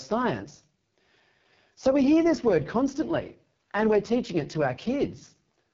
science. So we hear this word constantly, and we're teaching it to our kids.